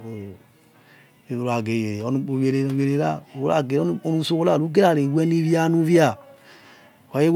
iruage yere anuso nusora rugerare wena iwia nuwia ha urere